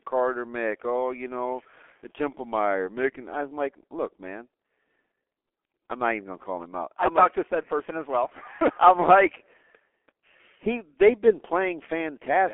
Carter Mick, oh, you know, Templemeyer, Mick." And I'm like, "Look, man, I'm not even gonna call him out. i I'm talked like, to said person as well. I'm like, he they've been playing fantastic